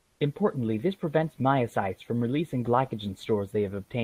Importantly, this prevents myocytes from releasing glycogen stores they have obtained